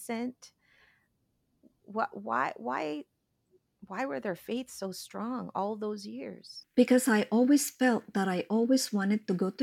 What why why why were their faiths so strong all those years? Because I always felt that I always wanted to go to